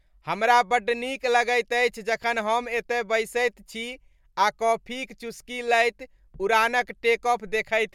हमरा बड्ड नीक लगैत अछि जखन हम एतय बैसैत छी आ कॉफी क चुस्की लैत उड़ानक टेक ऑफ देखैत